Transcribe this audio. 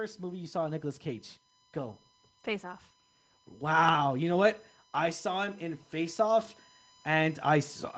first movie you saw Nicolas Cage? Go. Face Off. Wow, you know what? I saw him in Face Off, and I saw